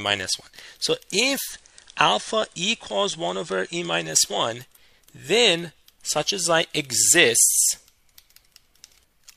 minus 1. So if alpha equals 1 over e minus 1, then such a sign exists